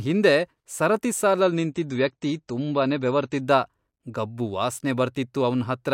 ಹಿಂದೆ ಸರತಿ ಸಾಲಲ್ ನಿಂತಿದ್ ವ್ಯಕ್ತಿ ತುಂಬಾನೇ ಬೆವರ್ತಿದ್ದ, ಗಬ್ಬು ವಾಸ್ನೆ ಬರ್ತಿತ್ತು ಅವ್ನ್ ಹತ್ರ.